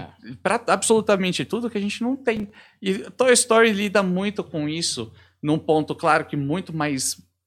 É. para absolutamente tudo que a gente não tem. E Toy Story lida muito com isso, num ponto, claro, que muito mais